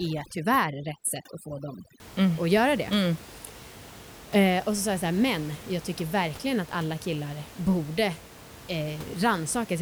är tyvärr rätt sätt att få dem mm. att göra det. Mm. Eh, och så sa jag så här, men jag tycker verkligen att alla killar borde eh, rannsakar sig